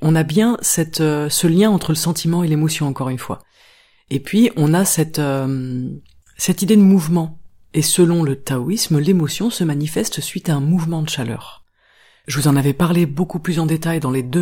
on a bien ce lien entre le sentiment et l'émotion, encore une fois. Et puis on a cette idée de mouvement. Et selon le taoïsme, l'émotion se manifeste suite à un mouvement de chaleur. Je vous en avais parlé beaucoup plus en détail dans les deux